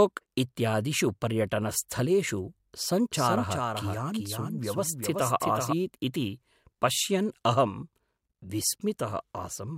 इत्यादिषु पर्यटनस्थलेषु सञ्चारः कियान् सुव्यवस्थितः आसीत् इति पश्यन् अहं विस्मितः आसम्।